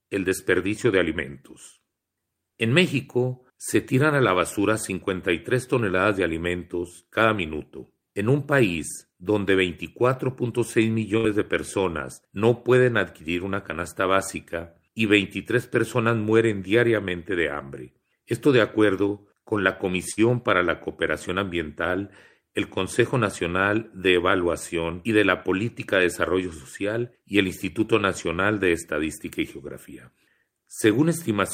el desperdicio de alimentos. En México se tiran a la basura 53 toneladas de alimentos cada minuto. En un país donde 24.6 millones de personas no pueden adquirir una canasta básica y 23 personas mueren diariamente de hambre. Esto de acuerdo con la Comisión para la Cooperación Ambiental, el Consejo Nacional de Evaluación y de la Política de Desarrollo Social y el Instituto Nacional de Estadística y Geografía. Según estimaciones